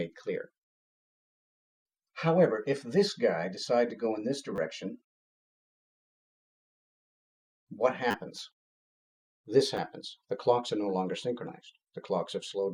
made clear. However, if this guy decides to go in this direction, what happens? This happens. The clocks are no longer synchronized. The clocks have slowed